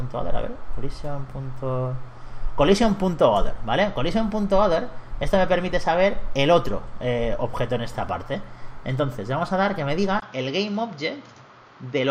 a ver collision collision.other vale collision.other esto me permite saber el otro eh, objeto en esta parte entonces vamos a dar que me diga el game object del